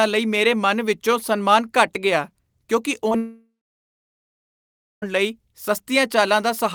ਲਈ ਮੇਰੇ ਮਨ ਵਿਚੋਂ ਸਨਮਾਨ ਘੱਟ ਗਿਆ ਕਿਉਂਕਿ ਉਨ੍ਹਾਂ ਲਈ ਸਸਤੀਆਂ ਚਾਲਾਂ ਦਾ